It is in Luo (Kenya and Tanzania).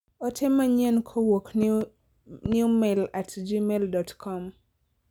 ote manyien kowuok newmail at gmail.com